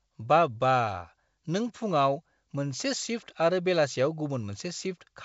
बाब्बा! नों फुंआव मोनसे शिफ्ट आरो बेलासियाव गुबुन मोनसे शिफ्ट